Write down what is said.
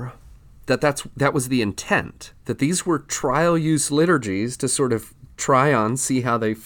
that that's that was the intent that these were trial use liturgies to sort of try on, see how they